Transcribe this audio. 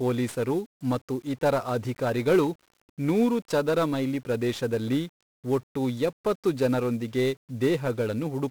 ಪೊಲೀಸರು ಮತ್ತು ಇತರ ಅಧಿಕಾರಿಗಳು, ನೂರು ಚದರ ಮೈಲಿ ಪ್ರದೇಶದಲ್ಲಿ ಒಟ್ಟು ಎಪ್ಪತ್ತು ಜನರೊಂದಿಗೆ, ದೇಹಗಳನ್ನು